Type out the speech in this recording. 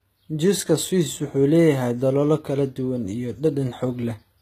Jiiska Swiss wuxuu leeyahay daloolo kala duwan iyo dhadhan xoog leh.